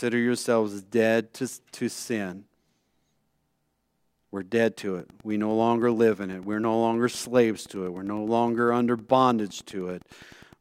yourselves dead to, to sin we're dead to it. We no longer live in it. We're no longer slaves to it. We're no longer under bondage to it,